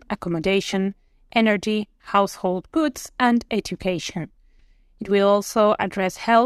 accommodation, energy, household goods, and education. It will also address health,